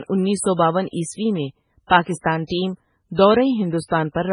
انیس سو باون عیسوی میں پاکستان ٹیم دورہ ہندوستان پر